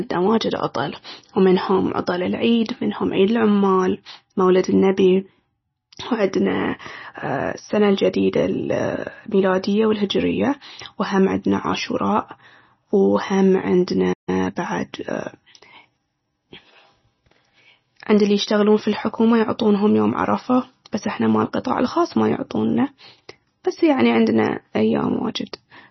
عندنا واجد عطل ومنهم عطل العيد، منهم عيد العمال، مولد النبي وعندنا السنة الجديدة الميلادية والهجرية، وهم عندنا عاشوراء وهم عندنا بعد، عند اللي يشتغلون في الحكومة يعطونهم يوم عرفة، بس احنا مال القطاع الخاص ما يعطونا بس يعني عندنا أيام واجد